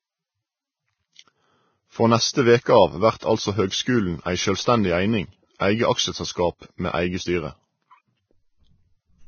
Frå neste veke av vert altså høgskulen ei sjølvstendig eining, eit eige aksjeselskap med eige styre.